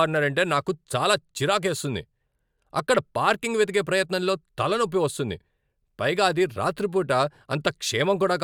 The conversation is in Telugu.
కార్నర్ అంటే నాకు చాలా చిరాకేస్తుంది. అక్కడ పార్కింగ్ వెతికే ప్రయత్నంతో తలనొప్పి వస్తుంది, పైగా అది రాత్రి పూట అంత క్షేమం కూడా